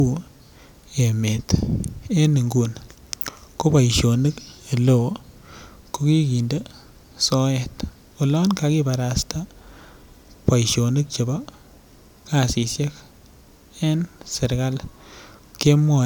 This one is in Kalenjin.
emet en nguni ko boisinik oleo ko kinde soet oloon kakibarasta boisionik Chebo kasisyek en serkali kemwoen